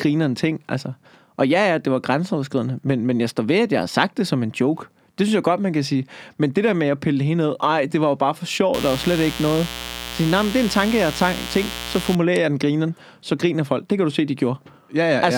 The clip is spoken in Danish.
grineren ting. Altså. Og ja, ja, det var grænseoverskridende, men, men jeg står ved, at jeg har sagt det som en joke. Det synes jeg godt, man kan sige. Men det der med at pille hende ned, ej, det var jo bare for sjovt, og slet ikke noget. Så nej, men det er en tanke, jeg har tænkt, så formulerer jeg den grineren, så griner folk. Det kan du se, de gjorde. Ja, ja, ja. altså